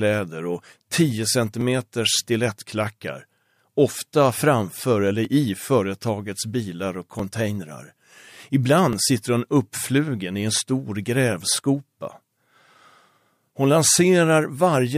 kläder och 10 cm stilettklackar, ofta framför eller i företagets bilar och containrar. Ibland sitter hon uppflugen i en stor grävskopa. Hon lanserar varje